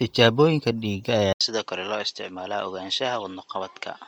Tijaabooyinka dhiigga ayaa sidoo kale loo isticmaalaa ogaanshaha wadno-qabadka.